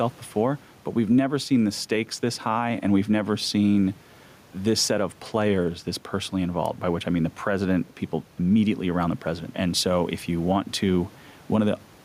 before, but we've never seen the stakes this high, and we've never seen this set of players this personally involved, by which I mean the president, people immediately around the president. And so, if you want to, one of the